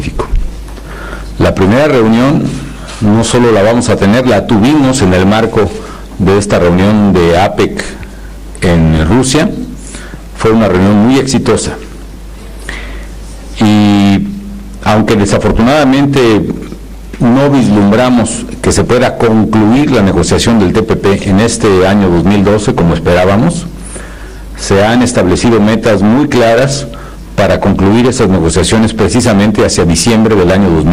La primera reunión no solo la vamos a tener, la tuvimos en el marco de esta reunión de APEC en Rusia. Fue una reunión muy exitosa. Y aunque desafortunadamente no vislumbramos que se pueda concluir la negociación del TPP en este año 2012 como esperábamos, se han establecido metas muy claras para concluir esas negociaciones precisamente hacia diciembre del año